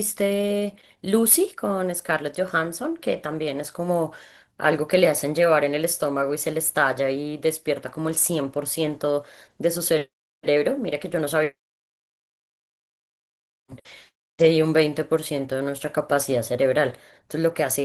viste Lucy con Scarlett Johansson, que también es como algo que le hacen llevar en el estómago y se le estalla y despierta como el 100% de su cerebro. Mira que yo no sabía que hay un 20% de nuestra capacidad cerebral. Entonces, lo que hace